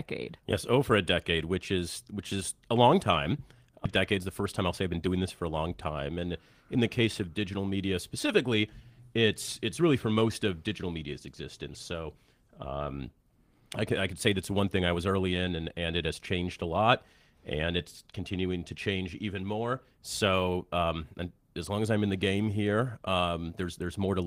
decade. Yes, over oh, a decade, which is which is a long time. a decade is the first time I'll say I've been doing this for a long time. And in the case of digital media specifically, it's it's really for most of digital media's existence. So um, I could, I could say that's one thing I was early in, and, and it has changed a lot, and it's continuing to change even more. So, um, as long as I'm in the game here, um, there's there's more to